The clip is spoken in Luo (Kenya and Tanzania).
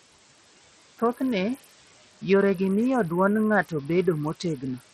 Thothne, yoregi miyo dwond ng'ato bedo motegno.